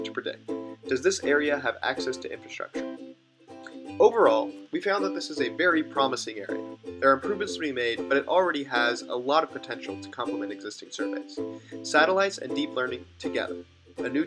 it to predict, does this area have access to infrastructure? Overall, we found that this is a very promising area. There are improvements to be made, but it already has a lot of potential to complement existing surveys. Satellites and deep learning together, a new